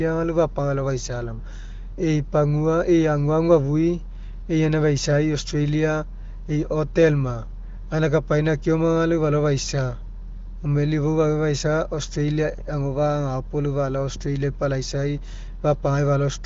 lau fapagai falao faisa laoma. E'i pagua e'i aguagu afui lau gaina faisai australia e'i hotel ma gaina kapaina keoma aga lau falao faisa. Gome lau ifou faisa australia agofa'a agao puo lau falao australia. Palaisai fapagai falao